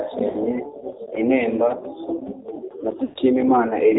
Gakenke i Ntemba na Dushimimana